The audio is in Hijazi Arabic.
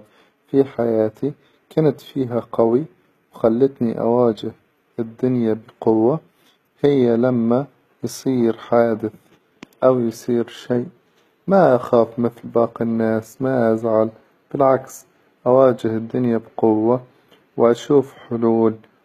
في حياتي كنت فيها قوي وخلتني أواجه الدنيا بقوة هي لما يصير حادث أو يصير شي ما أخاف مثل باقي الناس، ما أزعل بالعكس أواجه الدنيا بقوة، وأشوف حلول،